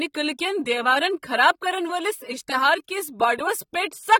قعلہٕ کِٮ۪ن دیوارن خراب کرن وٲلس اشتہار كِس باڈوس پیٹھ سخ